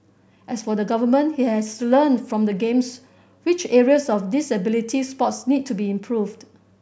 as for the Government he has learnt from the Games which areas of disability sports need to be improved